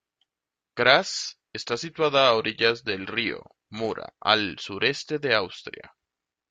Graz está situada a orillas del río Mura al sureste de Austria.